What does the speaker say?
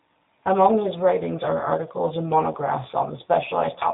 Among his writings are articles and monographs on the specialized topics